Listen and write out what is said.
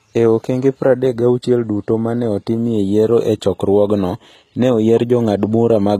E okenge 36 duto ma ne otimie yiero e chokruogno, ne oyier jong'ad bura mag